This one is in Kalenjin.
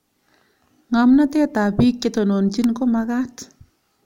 Ngomnatet tab bik chetononijini komakat